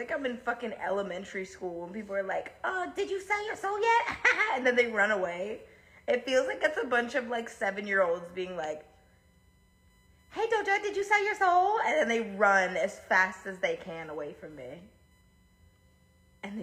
like I'm in fucking elementary school and people are like, oh, did you sell your soul yet? and then they run away. It feels like it's a bunch of like seven year olds being like, hey, Doja, did you sell your soul? And then they run as fast as they can away from me. And they